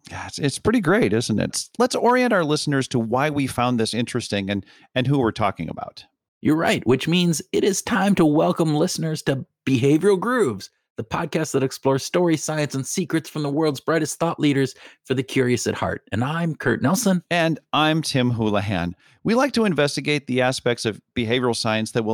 Yeah, it's, pretty great, isn't it? Let's orient our listeners to why we found this interesting and and who we're talking about. You're right, which means it is time to welcome listeners to Behavioral Grooves the podcast that explores stories, science, and secrets from the world's brightest thought leaders for the curious at heart. And I'm Kurt Nelson. And I'm Tim Houlihan. We like to investigate the aspects of behavioral science that will